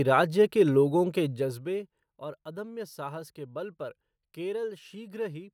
राज्य के लोगों के जज़्बे और अदम्य साहस के बल पर केरल शीघ्र ही